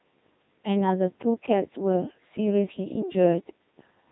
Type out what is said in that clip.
another two cats were seriously injured